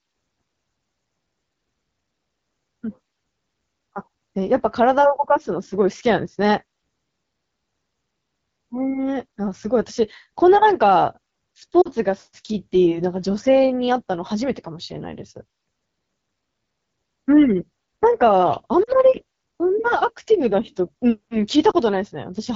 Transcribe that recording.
うんあ、ねやっぱ体を動かすのすごい好きなんですね。ねえ。あ、すごい。私、こんななんか、スポーツが好きっていう、なんか女性に会ったの初めてかもしれないです。うん。なんか、あんまり、こんなアクティブな人、うん、うん、聞いたことないですね。私